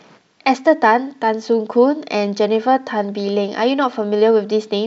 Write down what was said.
Esther Tan Tan Soo Khoon and Jennifer Tan Bee Leng are you not familiar with these names